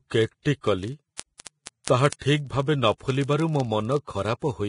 କେକ୍‌ଟି କଲି ତାହା ଠିକ୍ ଭାବେ ନ ଫୁଲିବାରୁ ମୋ ମନ ଖରାପ